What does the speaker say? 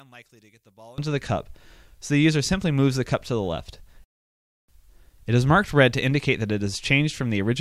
unlikely to get the ball into the cup, so the user simply moves the cup to the left. It is marked red to indicate that it has changed from the original